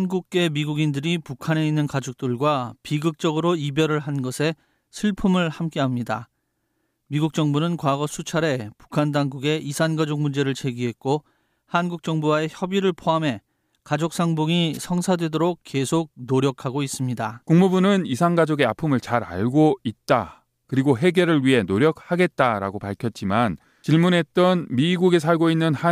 한국계 미국인들이 북한에 있는 가족들과 비극적으로 이별을 한 것에 슬픔을 함께합니다. 미국 정부는 과거 수차례 북한 당국의 이산가족 문제를 제기했고 한국 정부와의 협의를 포함해 가족 상봉이 성사되도록 계속 노력하고 있습니다. 국무부는 이산가족의 아픔을 잘 알고 있다 그리고 해결을 위해 노력하겠다라고 밝혔지만 질문했던 미국에 살고 있는 한인